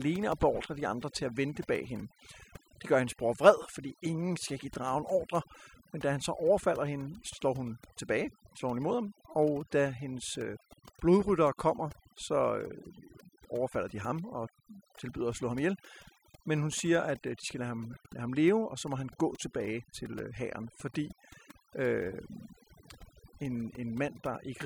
alene og beordre de andre til at vente bag hende. Det gør hendes bror vred, fordi ingen skal give dragen ordre. Men da han så overfalder hende, slår hun tilbage, slår hun imod ham. Og da hendes øh, blodryttere kommer så øh, overfalder de ham og tilbyder at slå ham ihjel. Men hun siger, at øh, de skal lade ham, lade ham leve, og så må han gå tilbage til øh, hæren, fordi øh, en, en mand, der ikke